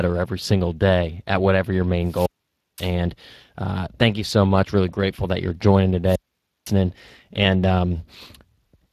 better every single day at whatever your main and uh, thank you so much really grateful that you're joining today listening and um,